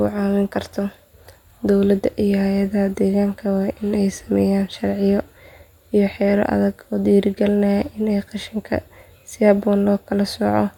u caawin karto. Dowladda iyo hay’adaha deegaanka waa in ay sameeyaan sharciyo iyo xeerar adag oo dhiirrigeliya in qashinka si habboon loo kala sooco